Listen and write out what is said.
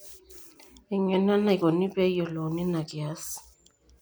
eng'eno enaikoni pee eyiolouni ena kias